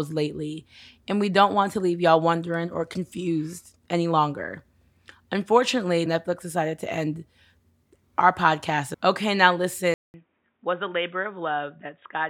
lately, and we don't want to leave y'all wondering or confused any longer. Unfortunately, Netflix decided to end our podcast. Okay, now listen was a labor of love that Scottie